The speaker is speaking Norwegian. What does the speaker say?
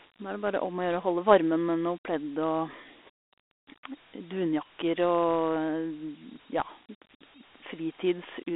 Men da er det bare om å gjøre å holde varmen med noe pledd og dunjakker og, f ja, fritidsutstyr.